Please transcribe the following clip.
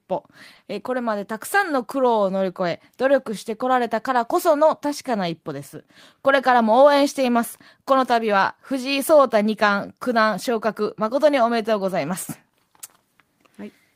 歩、えー、これまでたくさんの苦労を乗り越え努力してこられたからこその確かな一歩です。これからも応援しています。この度は藤井聡太二冠九段昇格誠におめでとうございます。